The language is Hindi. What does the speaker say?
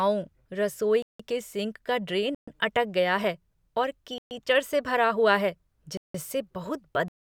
रसोई के सिंक का ड्रेन अटक गया है और कीचड़ से भरा हुआ है जिससे बहुत